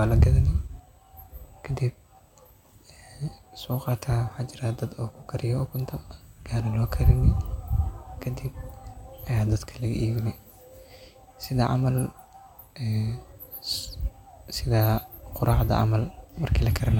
waa la gedi. Kadib suuqa ta waxa jira dad oo ku kariyo ukunta gaar ahi nu ka karini. Kadib ya dad kale iibin. Sida camal, ah, sida quraada camal markii la karnayo